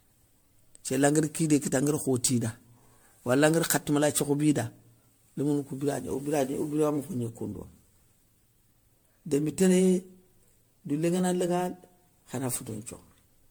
Séla nguér kidé kita angar khoti da, wala ngar khati malathié khobi da, lémounou kou biradi, o boradi o biramokho gni koundouwa; démbi téré, doulé ngana laga, khana fouto nthioro,